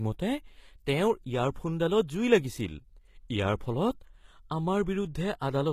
মতে তেওঁৰ ইয়াৰফোনডালত জুই লাগিছিল। ইয়াৰ ফলত আমাৰ বিৰুদ্ধে